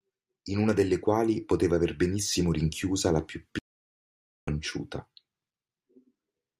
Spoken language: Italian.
In una delle quali poteva aver benissimo rinchiusa la piú panciuta.